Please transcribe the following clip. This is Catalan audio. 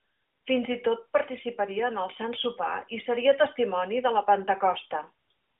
Fins i tot participaria en el Sant Sopar i seria testimoni de la Pentecosta.